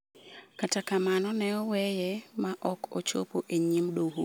Kata kamano ne oweye ma ok ochopo e nyim doho.